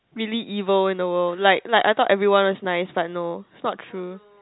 really evil in the world like like I thought everyone was nice but no it's not true